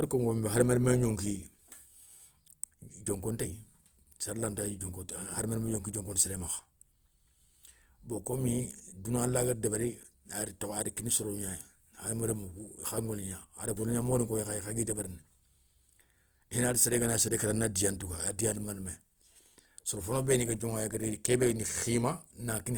ko mokhon bé hadama remme gnonki dionko ntéye hadama remme gnonki dionko nta séré makha, bon komi douna allahgada débéri ada kini soro gnay hadama remmou kou khan goligna, a da golignan mokhon koyi khayi khagui débérini, inati séré gana séré kéri ana diya ntouga, a diya na mané mé, soro fono béni ga dioŋa i gadi kébé gni khima, na kini